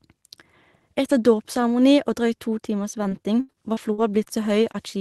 Etter dåpsseremoni og drøyt to timers venting var floa blitt så høy at